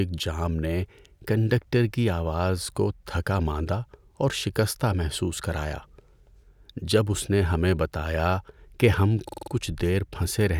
جام نے کنڈکٹر کی آواز کو تھکا ماندہ اور شکستہ محسوس کرایا جب اس نے ہمیں بتایا کہ ہم کچھ دیر پھنسے